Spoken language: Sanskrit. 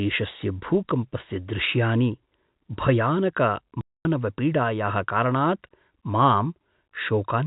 भूकम्पस्य दृश्यानि, भयानकमानवपीडायाः कारणात् मां शोकान्वितं